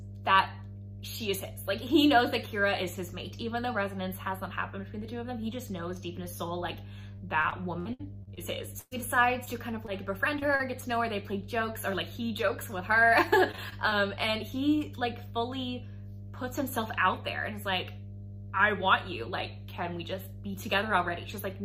that she is his. Like he knows that Kira is his mate. Even though resonance hasn't happened between the two of them, he just knows deep in his soul, like that woman is his. So he decides to kind of like befriend her, get to know her, they play jokes or like he jokes with her. um, and he like fully puts himself out there and is like, I want you. Like, can we just be together already? She's like,